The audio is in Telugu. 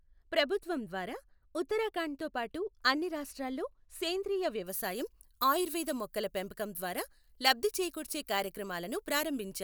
ప్రభుత్వం ద్వారా ఉత్తరాఖండ్ తో పాటు అన్ని రాష్ట్రాల్లో సేంద్రియ వ్యవసాయం, ఆయుర్వేద మొక్కల పెంపకం ద్వారా లబ్ధి చేకూర్చే కార్యక్రమాలను ప్రారంభించాం.